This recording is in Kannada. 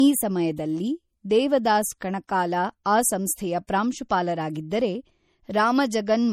ಈ ಸಮಯದಲ್ಲಿ ದೇವದಾಸ್ ಕಣಕಾಲ ಆ ಸಂಸ್ಥೆಯ ಪ್ರಾಂಶುಪಾಲರಾಗಿದ್ದರೆ, ರಾಮಜಗನ್